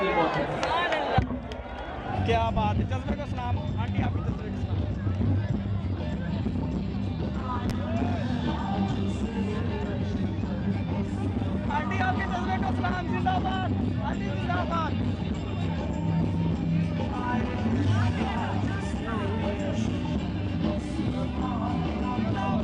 बहुत क्या बात है जज्बे का सलाम आंटी आप का सलाम आंटी आपके का सलाम जिंदाबाद आंटी जिंदाबाद